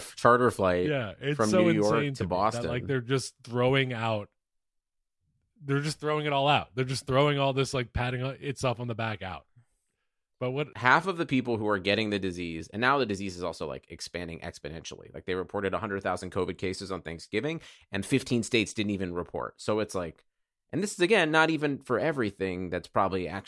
charter flight. Yeah, it's from so New York to, Boston. That, like they're just throwing out. They're just throwing it all out. They're just throwing all this like patting itself on the back out. But what half of the people who are getting the disease, and now the disease is also like expanding exponentially. Like they reported 100,000 COVID cases on Thanksgiving, and 15 states didn't even report. So it's like, and this is again not even for everything that's probably actually